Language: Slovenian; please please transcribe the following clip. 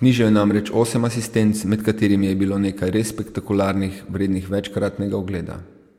Vknjižil je namreč osem asistenc, med katerimi je bilo nekaj res spektakularnih, vrednih večkratnega ogleda.